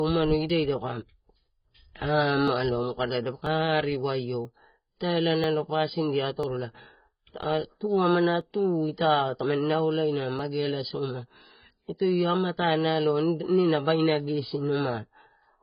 unado idai dapaka amaloa mukada, dapa ariwaio ita ania pasindia atorola. Amana u ita tamani naulaina mageala soma itoi amatai ine na baina gesi numa